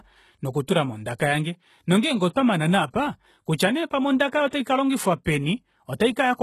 noku tulamo ondaka yange nongeenge otwa mana nee apa kutya nee ondaka yange ota ikalongifwa peni otaikaya